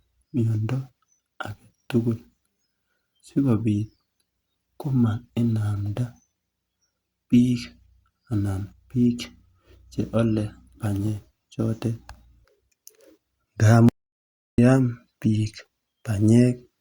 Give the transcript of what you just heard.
miondo agetutuk sikopit komainamda bik anan bik chebole panyek choto ngamun yeam bik panyek